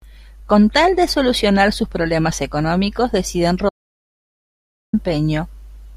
Con tal de solucionar sus problemas económicos, deciden robar empeño.